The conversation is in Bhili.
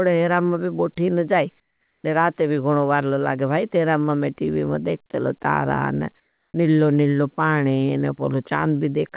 वेगलान तोपलान तोपलेन थे। तेरा में किन में देने थी बोला होई जाएता तोने